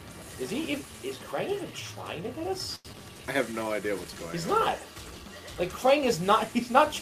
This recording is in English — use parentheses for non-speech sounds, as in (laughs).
Is he? Is Krang even trying to hit us? I have no idea what's going he's on. He's not. Like Krang is not. (laughs) He's not